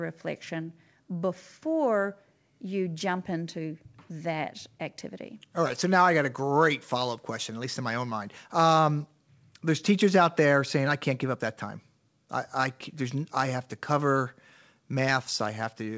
reflection before you jump into that activity. All right. So now I got a great follow up question, at least in my own mind. Um, there's teachers out there saying, I can't give up that time. I, I, there's, I have to cover maths. I have